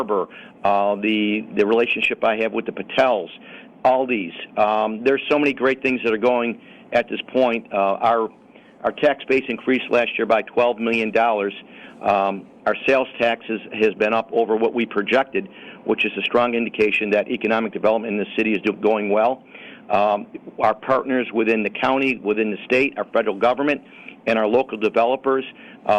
uh, the the relationship I have with the Patels, Aldi's. Um, there's so many great things that are going at this point. Uh, our our tax base increased last year by 12 million dollars. Um, our sales tax has, been up over what we projected, which is a strong indication that economic development in the city is do, going well um, our partners within the county, within the state, our federal government, and our local developers